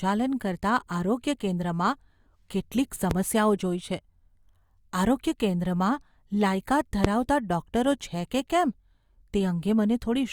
સંચાલન કરતા આરોગ્ય કેન્દ્રમાં કેટલીક સમસ્યાઓ જોઈ છે. આરોગ્ય કેન્દ્રમાં લાયકાત ધરાવતા ડૉક્ટરો છે કે કેમ તે અંગે મને થોડી